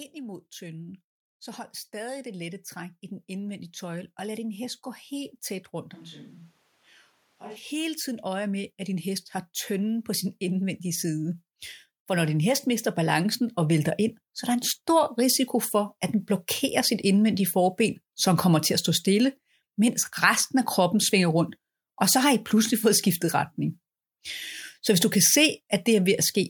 ind imod tønden, så hold stadig det lette træk i den indvendige tøjle og lad din hest gå helt tæt rundt om tønden. Hold hele tiden øje med, at din hest har tønden på sin indvendige side. For når din hest mister balancen og vælter ind, så er der en stor risiko for, at den blokerer sit indvendige forben, som kommer til at stå stille, mens resten af kroppen svinger rundt, og så har I pludselig fået skiftet retning. Så hvis du kan se, at det er ved at ske,